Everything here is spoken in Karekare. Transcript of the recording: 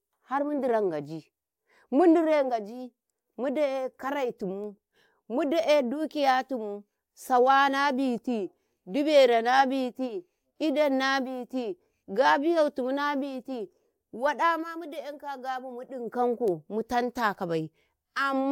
harmu diran Ngaji, mu dire Ngaji mudire karetumu, muda'eh duki yatumu sawa nabiti, dibero na biti, idan na biti gabiyotim na biti, waɗama muda'enka a gabi mu ɗinkanko mu tantakabai amma